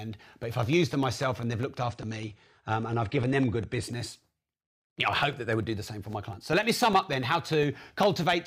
But if I've used them myself and they've looked after me um, and I've given them good business, you know, I hope that they would do the same for my clients. So let me sum up then how to cultivate,